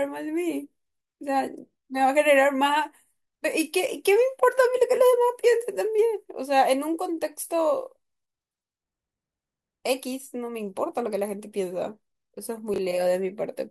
mal de mí? O sea, me va a generar más... Pe- ¿Y qué, y qué me importa a mí lo que los demás piensen también? O sea, en un contexto... X, no me importa lo que la gente piensa. Eso es muy leo de mi parte,